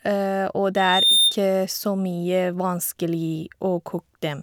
Og det er ikke så mye vanskelig å kok dem.